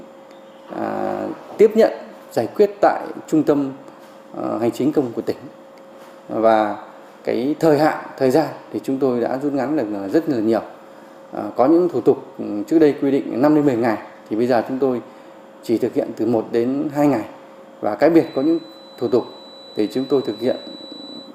à, tiếp nhận giải quyết tại trung tâm à, hành chính công của tỉnh và cái thời hạn thời gian thì chúng tôi đã rút ngắn được rất là nhiều à, có những thủ tục ừ, trước đây quy định 5 đến 10 ngày thì bây giờ chúng tôi chỉ thực hiện từ 1 đến 2 ngày và cái biệt có những thủ tục thì chúng tôi thực hiện